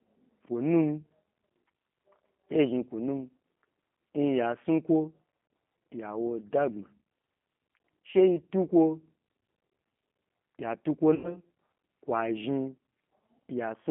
kunu yi ya snu kwo yawo dagbma sheyi tukwo yatukwo kwa zhn ya sni